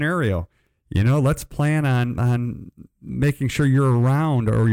scenario. You know, let's plan on on making sure you're around or